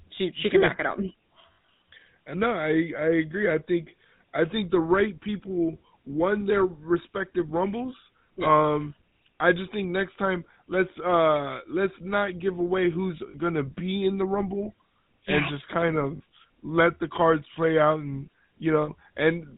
she she can yeah. back it up. And no, I I agree. I think I think the right people won their respective rumbles. Yes. Um I just think next time let's uh let's not give away who's gonna be in the rumble yeah. and just kind of let the cards play out and you know and